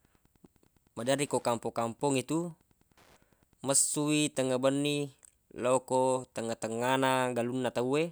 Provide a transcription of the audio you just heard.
maderri ko kampong-kampongnge tu messu i tengnga benni lo ko tengnga-tengnga na galunna tawwe